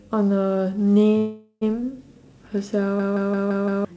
on her name herself